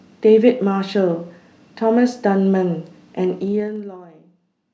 David Marshall Thomas Dunman and Ian Loy